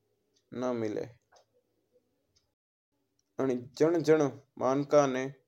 ना मिला है। आणाजण्न जड़न मिणक ना